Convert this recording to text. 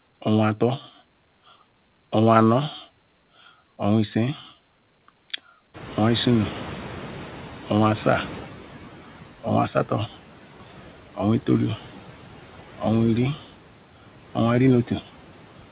owa-ato, owa-anor, awa-ise owa-isuru, owa- Asa, owa-Asa to, owa-itolu, owa-iri, owa- lol- ni-otu